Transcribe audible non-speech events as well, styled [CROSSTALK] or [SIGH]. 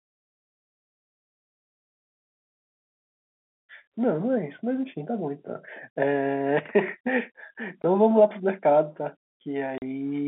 Não, não é isso, mas enfim, tá bom então. É, [LAUGHS] Então vamos lá pro mercado, tá? Que aí